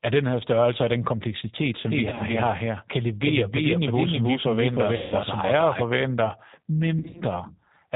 af den her størrelse og den kompleksitet, som vi har her, kan levere på det niveau, som vi forventer, vores ejere forventer, med mindre